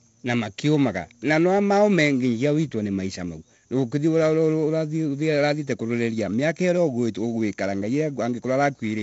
na makiumaga. Na mwanaume nginyagia witwe ni maisa mau. Ukithii ura- ra- urathiite kuroreria miaka iriauguikara, Ngai angikorwa arakuigirite,